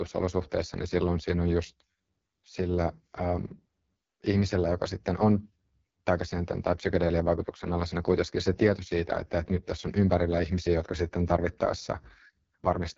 valvotusolosuhteissa, niin silloin siinä on just sillä ähm, ihmisellä, joka sitten on taikasienten tai psykedeelien vaikutuksen alaisena kuitenkin se tieto siitä, että, että nyt tässä on ympärillä ihmisiä, jotka sitten tarvittaessa varmistaa